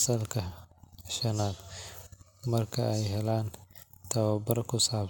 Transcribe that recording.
fasalka shanaad marka ay helaan tababar ku